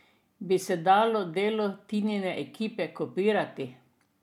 Bi se dalo delo Tinine ekipe kopirati?